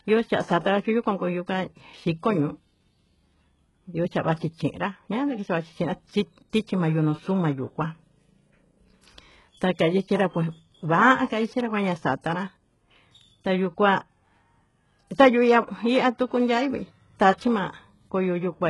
iho ta'a xata iho konkunru ka'a xhiko'o ño'o yuu tavachi chenrá ñanri vachichera tichi vakuu ño'o yuu nuu xunu kayu kuá katavichenr akué va'a kuñaxatá nayukua ta'a yuu yi'á tuku ñaí vii nachi ma'a kuyuyuka